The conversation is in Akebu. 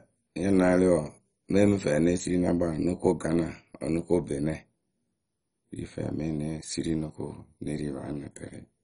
we ŋ́ maỳǝ mee mɨ fɛɛwǝ ne siri na kpaa no ko gana wǝ́ no ko benɛ. wɨ ri fɛɛ ne siri no ko ne ri paa na tɛlɩ